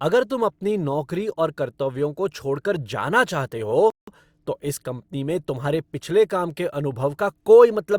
अगर तुम अपनी नौकरी और कर्तव्यों को छोड़ कर जाना चाहते हो, तो इस कंपनी में तुम्हारे पिछले काम के अनुभव का कोई मतलब